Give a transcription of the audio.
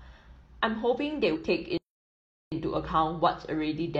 I'm hoping they would take into account what's already